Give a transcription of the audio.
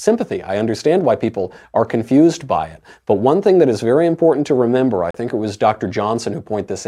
sympathy. I understand why people are confused by it. But one thing that is very important to remember, I think it was Dr. Johnson who pointed this